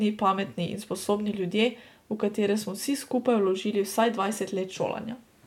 pametni in sposobni ljudje, v katere smo vsi skupaj vložili vsaj dvajset let šolanja.